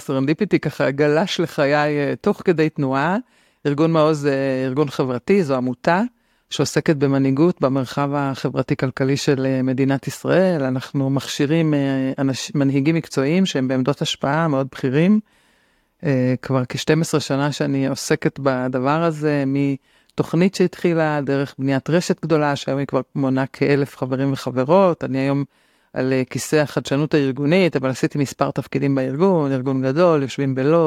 והסרנדיפיטי ככה גלש לחיי אה, תוך כדי תנועה. ארגון מעוז זה אה, ארגון חברתי, זו עמותה שעוסקת במנהיגות במרחב החברתי-כלכלי של אה, מדינת ישראל. אנחנו מכשירים אנש, מנהיגים מקצועיים שהם בעמדות השפעה מאוד בכירים. כבר כ-12 שנה שאני עוסקת בדבר הזה, מתוכנית שהתחילה, דרך בניית רשת גדולה, שהיום היא כבר מונה כאלף חברים וחברות. אני היום... על אה, כיסא החדשנות הארגונית, אבל עשיתי מספר תפקידים בארגון, ארגון גדול, יושבים בלוד,